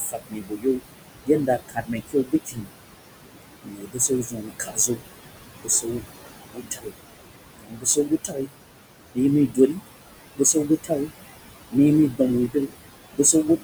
fag mai abo you yeh do ken mang a keh you bagkene nwoi bushu ziu a rig a kab zsu bushu bu tai mung dang bushu tai ng yeh man duri bushu butai rig yeh mai